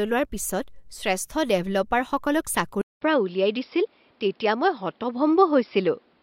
লোৱাৰ পিছত শ্ৰেষ্ঠ ডেভেলপাৰসকলক চাকৰিৰ পৰা উলিয়াই দিছিল, তেতিয়া মই হতভম্ব হৈছিলোঁ।